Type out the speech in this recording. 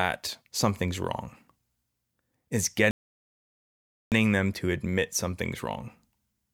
that something's wrong is getting them to admit something's wrong.